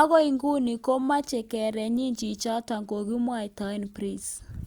Agoi nguno ko maicher kerenyi chichoto kokimwaitae, Prince.